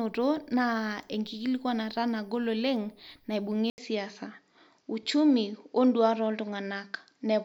naa enkikilikwanata nagol oleng naibungie siasa ,uchumi wonduat oltunganak,''nepon.